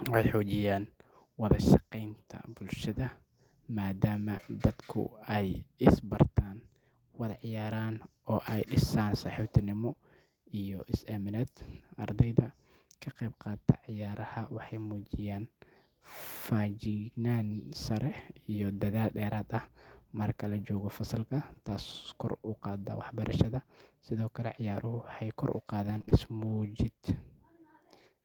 waxay xoojiyaan wadashaqeynta bulshada, maadaama dadku ay is bartaan, wada ciyaaraan, oo ay dhisaan saaxiibtinimo iyo is-aaminaad. Ardayda ka qeyb qaata ciyaaraha waxay muujiyaan feejignaan sare iyo dadaal dheeraad ah marka la joogo fasalka, taasoo kor u qaadda waxbarashada. Sidoo kale, ciyaaruhu waxay kor u qaadaan